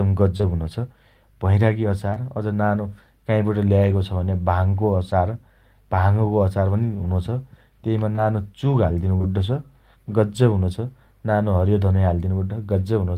गज्जब हुनो छ । भैँराकी अचार, अझ नानो काइँबट ल्याएको छ भने भाङको भाङको अचार पन हुनोछ । तेइमा नानो चुक हालिदिनो पड्डो छ । गज्जब हुनो छ । नानो हरियो धनिया हाल्दिनो पड्डो छ गज्जब हुनो